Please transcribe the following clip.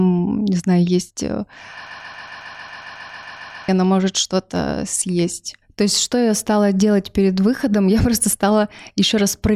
там, не знаю, есть э, она может что-то съесть. То есть, что я стала делать перед выходом, я просто стала еще раз